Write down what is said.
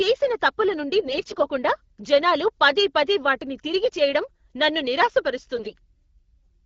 చేసిన తప్పుల నుండి నేర్చుకోకుండా జనాలు పదేపదే వాటిని తిరిగి చేయడం నన్ను నిరాశపరుస్తుంది.